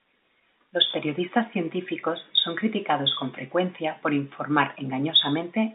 Los periodistas científicos son criticados con frecuencia por informar engañosamente